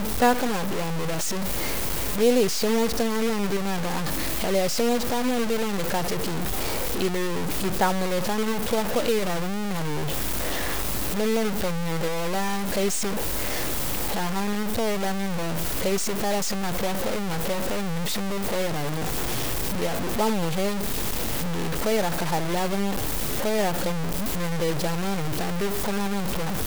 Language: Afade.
hagu mapiya eh ndasi mila shimfttun ah mandinar gaa yelo eshimfttun ah mandina eh kadoghi ilu tamwotando umttoh koera gi ninal nal ndoma umtoh mangoro la kaisso aha umttah lahkaingol kisso tada su matuwa koilamatuwa koyin mdunushingol koyiragumo ndiyyan bammoleh ndu koirahallah gumu koirakham main ga jama-a oramtta duss mamatuwa